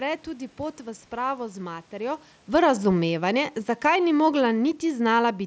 tudi pot v spravo z materjo, v razumevanje, zakaj ni mogla niti znala